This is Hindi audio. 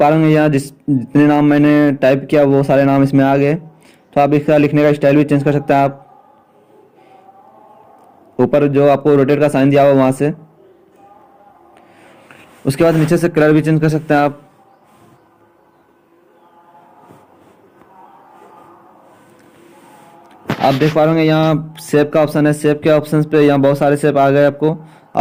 पा रहे होंगे यहाँ जिस जितने नाम मैंने टाइप किया वो सारे नाम इसमें आ गए तो आप इसका लिखने का स्टाइल भी चेंज कर सकते हैं आप ऊपर जो आपको रोटेट का साइन दिया हुआ वहाँ से उसके बाद नीचे से कलर भी चेंज कर सकते हैं आप आप देख पा रहे होंगे यहाँ सेप का ऑप्शन है सेप के ऑप्शन पे यहाँ बहुत सारे सेप आ गए आपको आप